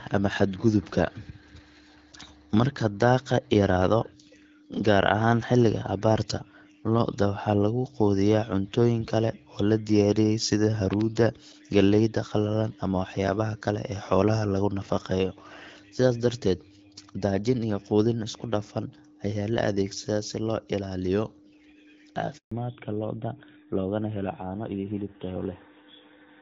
ama xadgudubka. Marka daaqa yaraaado, gaar ahaan xilliga abaarta, lo’da waxaa lagu quudiyaa cuntooyin kale oo la diyaariyey sida haruuda, galleyda qalalan, ama waxyaabaha kale ee xoolaha lagu nafaqeeyo. Sidaas darteed, daajin iyo quudin isku dhafan ayaa la adeegsadaa si loo ilaaliyo caafimaadka lo’da loogana helo caano iyo hilib tayo leh.